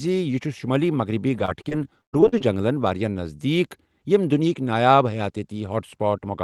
یہِ چھُ شُمٲلی مغربی گھاٹ کٮ۪ن روٗدٕ جنگلَن واریٛاہ نزدیٖک، ییٚمۍ دنیاہٕک نایاب حیاتیٲتی ہاٹ سپاٹ